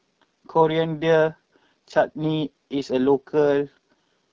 Coriander Chutney is a local